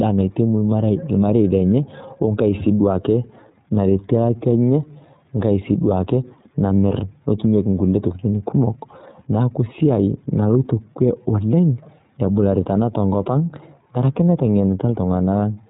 endaa naitiemu olmarei lenye, we enkai sii duo ake naretie aate enye, we enkai sii duo ake namir pee etumieki nkulie tokitin kumok. Neaku esiai ena naloito kwe oleng' ena tenkop ang', ebularita naa iltung'ana, enkaraki neteng'enita iltung'ana